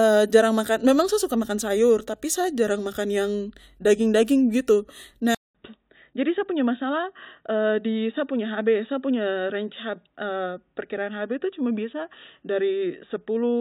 jarang makan memang sa suka makan sayur tapi sa jarang makan yang daging daging begitu nah jadi sa punya masalah di sa punya hb sa punya range hb perkiraan hb itu cuma biasa dari sepuluh